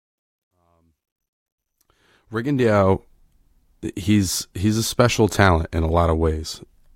Um, Rigondeaux, he's he's a special talent in a lot of ways.